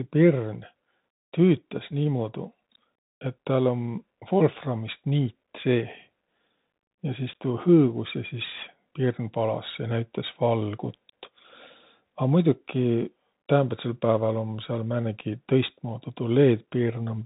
tüütäs niimuudu, et täl um volframist niit seeh ja sis tuu hõõgus ja sis pirn palas ja näütäs valgut. A muidoki täämbätsel pääväl om sääl määnegi tõistmuu – tuu LED-pirn um